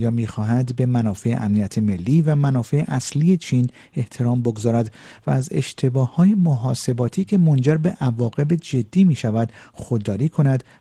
میخواهد به منافع امنیت ملی و منافع اصلی چین احترام بگذارد و از اشتباه های محاسباتی که منجر به عواقب جدی می شود خودداری کند